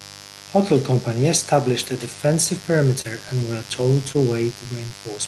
Hotel Company established a defensive perimeter and were told to await reinforcements.